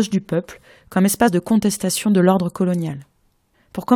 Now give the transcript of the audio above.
du peuple, comme espace de contestation de l'ordre colonial. Pour